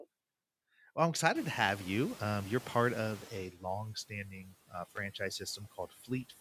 Well, I'm excited to have you. Um, you're part of a long-standing uh, franchise system called Fleet